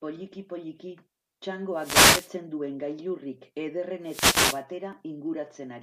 Poliki-poliki, txangoak gordetzen duen gailurrik ederrenetako batera inguratzen